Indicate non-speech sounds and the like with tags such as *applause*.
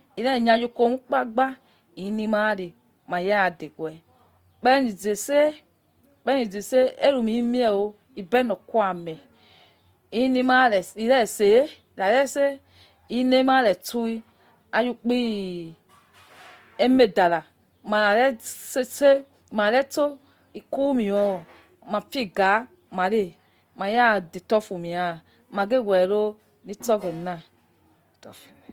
irenie ajukuomi ikpagba ini ma reh maya deguwe ukperenize ise ukpereni ize ise erumi imieo ibenor gua ameh ini mah rase ireseh ira reseh ini mare stue ajukpi emedara maka resese ma re stue ku mei o oh ma figa mareh maya detor fum iyah mage weh ero itsor oghena *hesitation*